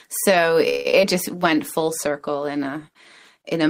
So it just went full circle in a in a